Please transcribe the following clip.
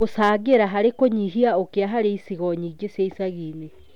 gũcangĩra harĩ kũnyihia ũkĩa harĩ icigo nyingĩ cia icagi-inĩ